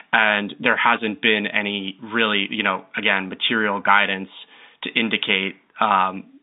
And there hasn't been any really, you know, again, material guidance to indicate, um,